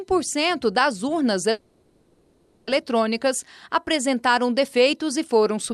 1% das urnas eletrônicas apresentaram defeitos e foram